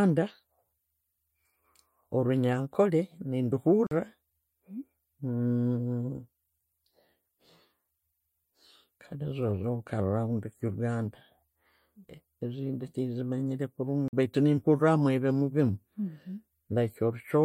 orunyankole nenduhuura niizo zonka, ezindi tinzimanyiire kurungi baitu ni mpuramu ebiimu nebiimu like orucholi